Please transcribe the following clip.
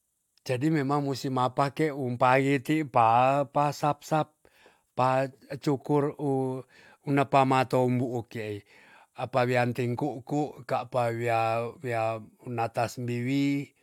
jadi memang musi mapake um paiti pa pasap sap pa cukur u- una pamantou buuk ki ei. apa wean ting ku ku ka pa wea- wea natas biwi